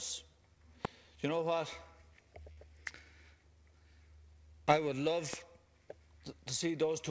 You know what? I would love to see those two